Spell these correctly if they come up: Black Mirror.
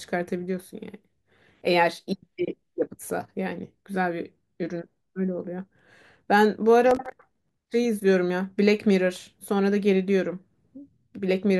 çıkartabiliyorsun yani. Eğer iyi bir yapıtsa yani güzel bir ürün öyle oluyor. Ben bu aralar şey izliyorum ya Black Mirror. Sonra da geriliyorum. Black Mirror